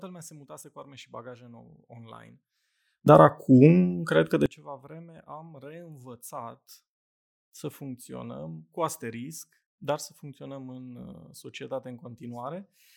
lumea se mutase cu arme și bagaje nou online. Dar acum, cred că de ceva vreme, am reînvățat să funcționăm cu asterisc, dar să funcționăm în uh, societate în continuare.